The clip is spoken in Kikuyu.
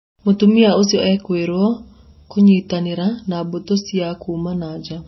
Mũtumia ũcio ekũĩirwo " kũnyitanĩra na mbũtũ cia kuuma nanja".